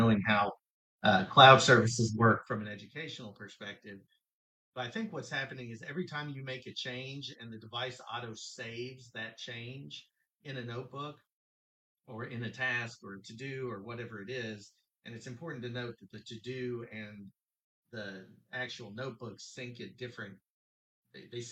knowing how uh, cloud services work from an educational perspective. But I think what's happening is every time you make a change and the device auto saves that change in a notebook, or in a task or to do or whatever it is. And it's important to note that the to do and the actual notebooks sync at different, they, they